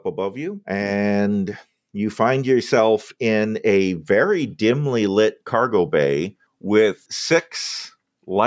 above you, and you find yourself in a very dimly lit cargo bay with six life